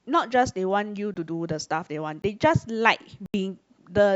not just they want you to do the stuff they want they just like being the